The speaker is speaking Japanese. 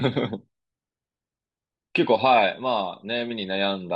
結構、はい。まあ、悩みに悩ん